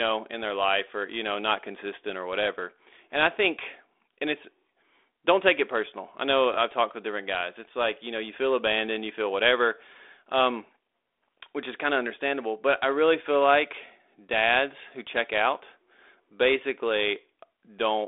know, in their life or, you know, not consistent or whatever. And I think, and it's, don't take it personal. I know I've talked with different guys. It's like, you know, you feel abandoned, you feel whatever, um, which is kind of understandable. But I really feel like dads who check out basically don't